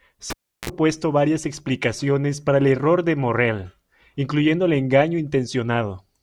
Se propuesto varias explicaciones para el error de Morrell, incluyendo el engaño intencionado.